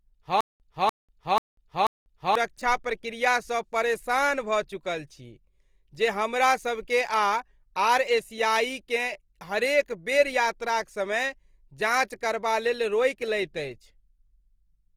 हम सुरक्षा प्रक्रियासँ परेशान भऽ चुकल छी, जे हमरा सभकेँ आ आर एशियाई केँ हरेक बेर यात्राक समय जाँच करबा लेल रोकि लैत अछि।